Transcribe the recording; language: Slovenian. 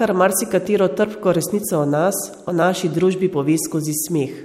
marsikatero trpko resnico o nas, o naši družbi pove skozi smeh.